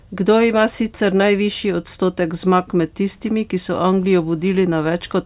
Kdo ima sicer najvišji odstotek zmag med tistimi, ki so Anglijo vodili na več kot